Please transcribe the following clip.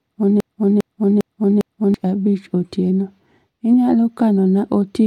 onego abich otieno, inyalo kano na otiko